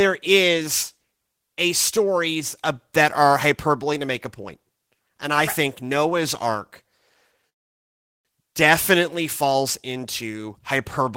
there is a stories that are hyperbole to make a point. And I right. think Noah's Ark definitely falls into hyperbole